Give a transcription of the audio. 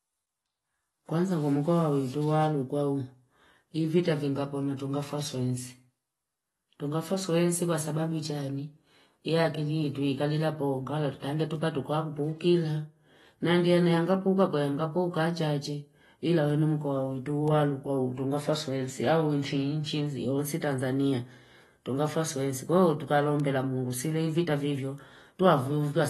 Kwanza mkumu kwa witu walu kwa huu. Hii vita vingapo na tunga fasoinsi. Tungafasoinisi kwa sababu ujiani. Ya kili tuikali la bongala. Tange tupa tukuambu ukila. Nangiana yangapuga kwa yangapuga ajaje Hila wenu mkumu kwa witu walu kwa tunga fasoensi. Hawi inchiizi. Yonzi Tanzania. Tunga fasoensi. Kwa huu tuka lombe la mungu. Sile hii vita vivyo. Tuwavunvi